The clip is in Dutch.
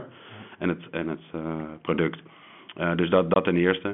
en het, en het eh, product. Eh, dus dat, dat ten eerste.